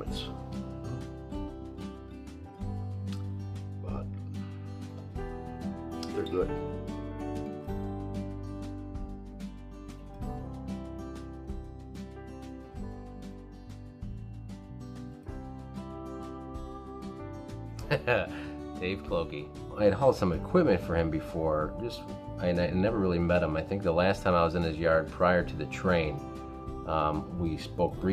But they're good. Kloke. I had hauled some equipment for him before, just I, I never really met him. I think the last time I was in his yard prior to the train, um, we spoke